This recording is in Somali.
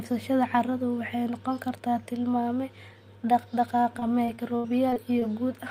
neefsashada carradu waxay noqon kartaa tilmaame dhaqdhaqaaqa microbial iyo guud